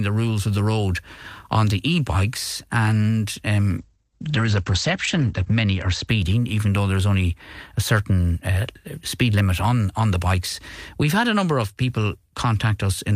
the rules of the road on the e bikes, and um, there is a perception that many are speeding, even though there's only a certain uh, speed limit on, on the bikes. We've had a number of people contact us in